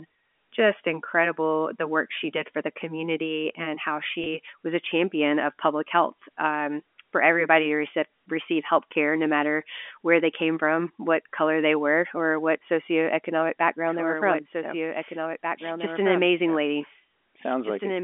just incredible the work she did for the community and how she was a champion of public health. Um, for everybody to receive receive health care no matter where they came from what color they were or what socioeconomic background they were from so wow. just an amazing lady sounds like it